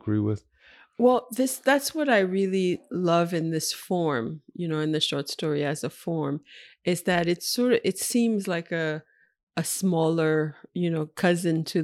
agree with well this that's what i really love in this form you know in the short story as a form is that it's sort of it seems like a a smaller you know cousin to